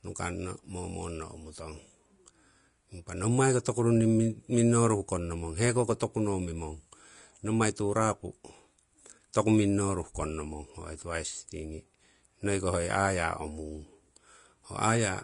nukanno momonno omutong impa nommai ko toku runni mingnoruh konnomong, hekoko tokuno mimong, nommai turapu toku minnoruh konnomong. Ho advise tingi, noiko hoi aya omung, ho aya